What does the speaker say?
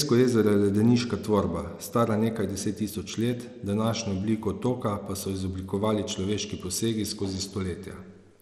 jezero je ledeniška tvorba, stara nekaj deset tisoč let, današnjo obliko otoka pa so izoblikovali človeški posegi skozi stoletja.